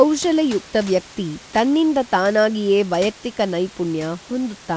ಕೌಶಲಯುಕ್ತ ವ್ಯಕ್ತಿ ತನ್ನಿಂದ ತಾನಾಗಿಯೇ ವೈಯಕ್ತಿಕ ನೈಪುಣ್ಯ ಹೊಂದುತ್ತಾನೆ.